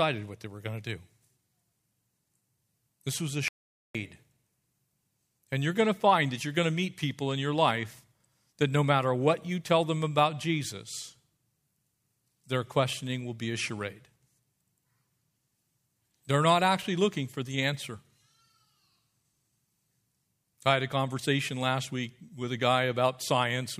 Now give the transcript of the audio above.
decided what they were going to do. This was a charade. And you're going to find that you're going to meet people in your life that no matter what you tell them about Jesus, their questioning will be a charade. They're not actually looking for the answer. I had a conversation last week with a guy about science,